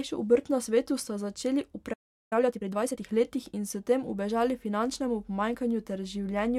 obrt na svetu sta začeli opravljati pri dvajsetih letih in s tem ubežali finančnemu pomanjkanju ter življenju